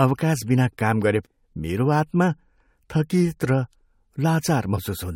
अवकाशबिना काम गरेपछि मेरो आत्मा थकित र लाचार महसुस